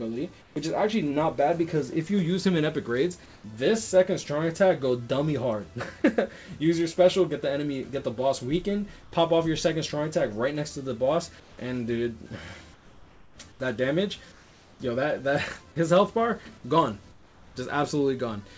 ability, which is actually not bad because if you use him in epic raids, this second strong attack go dummy hard. use your special, get the enemy, get the boss weakened, pop off your second strong attack right next to the boss, and dude, that damage, yo, that that his health bar gone. Just absolutely gone.